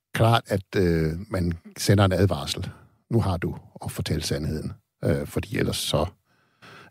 klart, at øh, man sender en advarsel. Nu har du at fortælle sandheden, øh, fordi ellers så